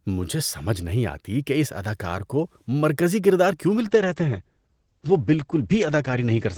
مجھے سمجھ نہیں آتی کہ اس اداکار کو مرکزی کردار کیوں ملتے رہتے ہیں۔ وہ بالکل بھی اداکاری نہیں کر